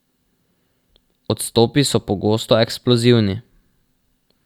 Odstopi so pogosto eksplozivni.